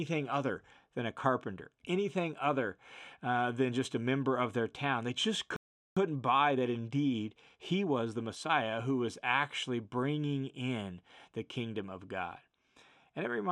anything other than a carpenter, anything other uh, than just a member of their town. They just couldn't buy that indeed he was the Messiah who was actually bringing in the kingdom of God. And it